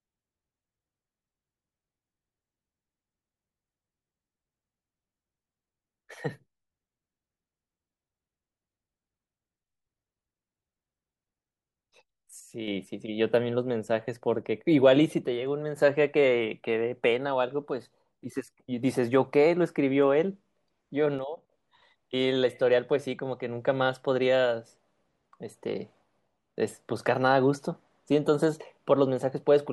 Sí, sí, sí, yo también los mensajes, porque igual y si te llega un mensaje que, que dé pena o algo, pues dices, y dices, ¿yo qué? ¿Lo escribió él? Yo no. Y el historial, pues sí, como que nunca más podrías, este, es- buscar nada a gusto. Sí, entonces por los mensajes puedes